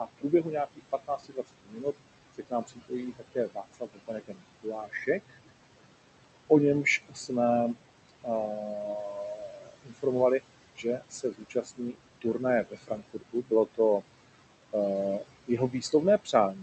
v průběhu nějakých 15-20 minut se k nám připojí také Václav Bobajek jako a Mikulášek, o němž jsme uh, informovali, že se zúčastní turné ve Frankfurtu. Bylo to uh, jeho výslovné přání,